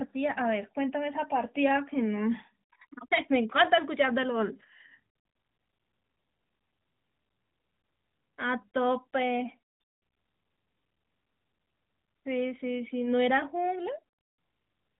partida, a ver, cuéntame esa partida que no. Me encanta escuchar de LOL. A tope. Sí, sí, sí, ¿no era jungla?